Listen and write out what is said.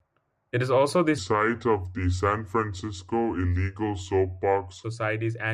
It is also the site of the San Francisco Illegal Soapbox Society's annual